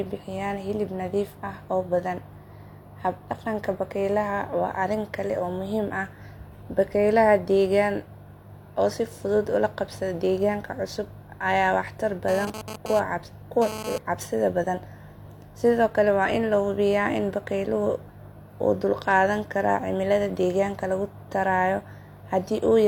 bixiyaan hilib nadiif ah oo badan, hab dhaqanka bakeylaha waa arin kale oo muhiim ah, bakeylaha deeggan oo si fudud ola qabsade, deegganka cusub aya wax tar badan kuwa cabsi badan, sidokale waa in la hubiya in bakeyluhu uu udul qadan kara cimilada deegganka lagu tarayo hadii